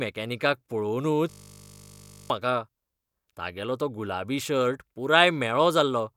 मॅकॅनिकाक पळोवनूच म्हाका. तागेलो तो गुलाबी शर्ट पुराय म्हेळो जाल्लो